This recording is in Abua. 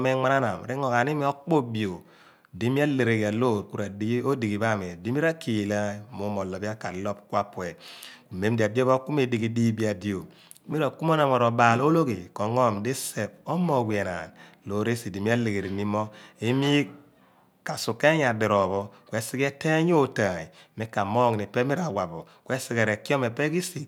mekpananam r'ingo ghan imi akpo obiom di mia hereghian loor kura dighi ghan odighi pho ami bin mirakiilaan mumo olaphia ka loph apue odighi pho ami mendi adio pho kume dighi diibi adio rokumanaan ro baatologhi kongoom disoph omoogh weh enaan loor esi di mi aleegherini mo emiigh ka sokeey adiroogh pho kue sighe eteeyn otaany mika muugh ni i pe mira wabo̱ kue re kion epe risigh